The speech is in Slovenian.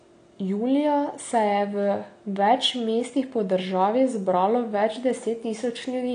julija se je v več mestih po državi zbralo več deset tisoč ljudi.